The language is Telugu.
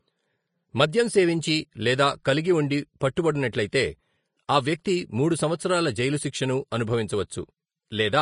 మద్యం సేవించి లేదా కలిగి ఉండి పట్టుబడినట్లైతే, ఆ వ్యక్తి మూడు సంవత్సరాల జైలు శిక్షను అనుభవించవచ్చు లేదా